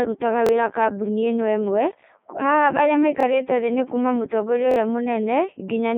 marutaga wĩra kambuni ĩno ĩmwe, haha arĩa maikarĩte thĩ nĩ kuuma mũtongoria ũrĩa mũnene nginyanĩria